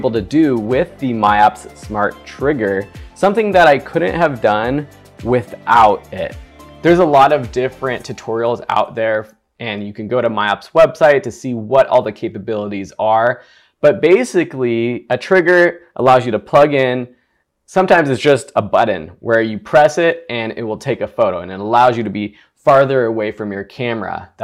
to do with the MIOPS Smart Trigger, something that I couldn't have done without it. There's a lot of different tutorials out there and you can go to MIOPS website to see what all the capabilities are. But basically, a trigger allows you to plug in. Sometimes it's just a button where you press it and it will take a photo and it allows you to be farther away from your camera.